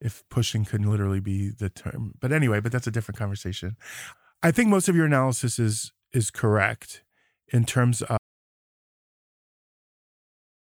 if pushing could literally be the term, but anyway, but that's a different conversation. I think most of your analysis is is correct in terms